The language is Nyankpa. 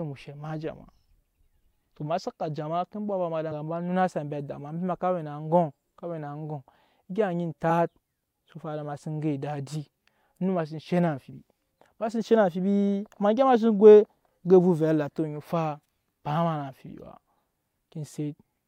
emushɛ ma á ja ma, tɔ á saka ja ma ma ke ba eba ma ed'aŋa ba nunase ambe ada ma embe ma ka we na aŋgɔm, ka we na aŋgɔm. Egya onyi entat so faru na ma sen go edadi onum ma cii she na amfibi ma se she na amfibi ma gyɛp seen goi eŋge vɛ ovɛ alato ba ma na amfibi ba ke set